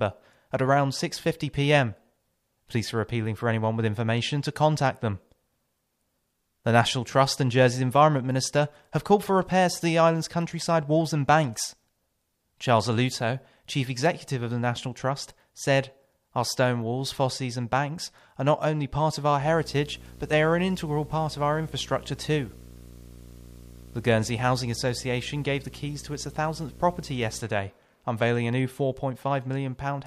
at around 6:50 p.m. Police are appealing for anyone with information to contact them. The National Trust and Jersey's Environment Minister have called for repairs to the island's countryside walls and banks. Charles Alluto, Chief Executive of the National Trust, said, Our stone walls, fosses, and banks are not only part of our heritage, but they are an integral part of our infrastructure too. The Guernsey Housing Association gave the keys to its 1,000th property yesterday, unveiling a new £4.5 million